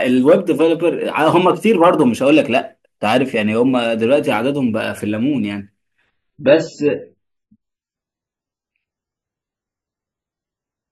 الويب ديفلوبر هم كتير برضه مش هقول لك لا انت عارف يعني هم دلوقتي عددهم بقى في الليمون يعني بس